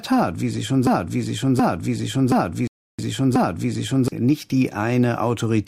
Tat, wie Sie schon nicht die eine